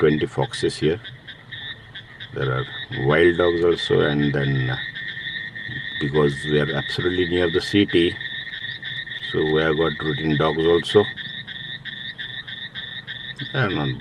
20 foxes here there are wild dogs also and then because we are absolutely near the city so we have got routine dogs also they are not